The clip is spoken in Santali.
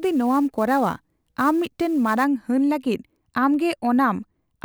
ᱡᱩᱫᱤ ᱱᱚᱣᱟᱢ ᱠᱚᱨᱟᱣᱼᱟ, ᱟᱢ ᱢᱤᱫᱴᱟᱝ ᱢᱟᱨᱟᱝ ᱦᱟᱹᱱ ᱞᱟᱜᱤᱫ ᱟᱢᱜᱮ ᱚᱱᱟᱢ